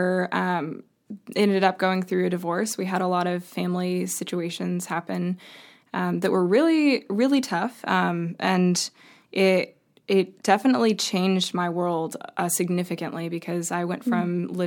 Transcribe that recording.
um, ended up going through a divorce. We had a lot of family situations happen um, that were really, really tough, um, and it it definitely changed my world uh, significantly because I went hmm. from mm-hmm.